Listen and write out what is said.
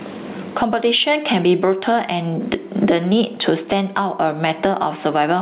competition can be brutal and did the need to stand out a matter of survival